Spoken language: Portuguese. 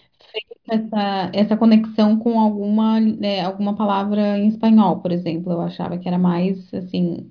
feito essa, essa conexão com alguma, né, alguma palavra em espanhol, por exemplo. Eu achava que era mais, assim,